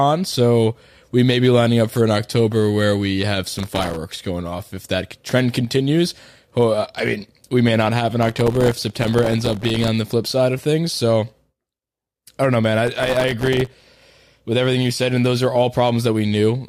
on. So we may be lining up for an October where we have some fireworks going off if that trend continues. Uh, I mean, we may not have in October if September ends up being on the flip side of things. So I don't know, man. I, I, I agree with everything you said, and those are all problems that we knew.